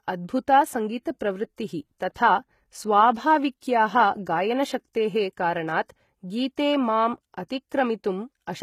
अद्भुता सङ्गीतप्रवृत्तिः तथा स्वाभाविक्याः गायनशक्तेः कारणात् गीते माम् अतिक्रमितुं